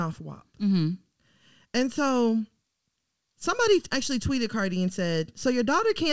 off wap mm-hmm. and so somebody actually tweeted cardi and said so your daughter can't